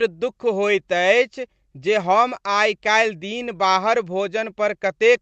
दुख होइत अछि जे हम आई काल्हि दिन बाहर भोजन पर कतेक